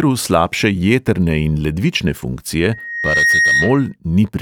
slabše jetrne in ledvične funkcije paracetamol ni